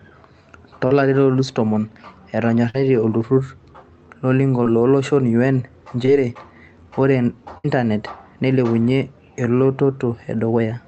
Toolarini oolus tomon, etonyoraitia olturur lolingo loo loshon (UN) njeree oree intanet nailepunye elototo edukuya.